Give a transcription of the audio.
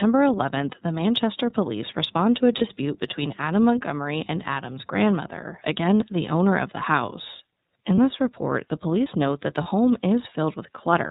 11th, the Manchester police respond to a dispute between Adam Montgomery and Adam's grandmother, again the owner of the house. In this report, the police note that the home is filled with clutter,